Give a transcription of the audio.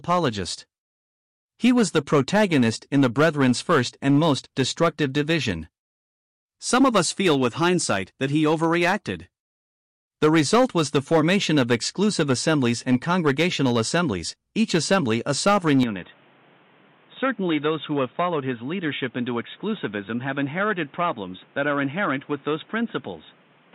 apologist. He was the protagonist in the Brethren's first and most destructive division. Some of us feel with hindsight that he overreacted. The result was the formation of exclusive assemblies and congregational assemblies, each assembly a sovereign unit. Certainly, those who have followed his leadership into exclusivism have inherited problems that are inherent with those principles.